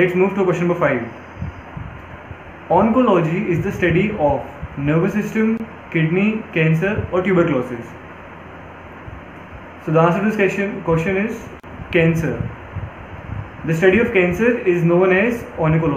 Let's move to question number five. Oncology is the study of nervous system, kidney, cancer, or tuberculosis. So the answer to this question question is cancer. The study of cancer is known as oncology.